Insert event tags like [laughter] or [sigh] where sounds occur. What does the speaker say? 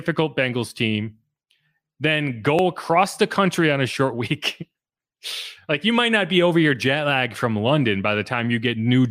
difficult Bengals team, then go across the country on a short [laughs] week. like you might not be over your jet lag from London by the time you get new